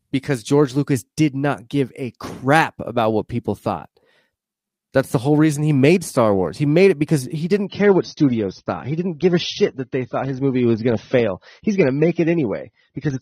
because George Lucas did not give a crap about what people thought. That's the whole reason he made Star Wars. He made it because he didn't care what studios thought. He didn't give a shit that they thought his movie was going to fail. He's going to make it anyway because it's